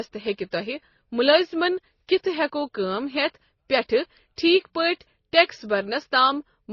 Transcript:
ہیٚكہِ توہہِ ، مُلٲزمن كِتھٕ ہٮ۪كو كٲم ہیتھ پٮ۪ٹھ ٹھیكھ پٲٹھۍ ٹیكس برنس تام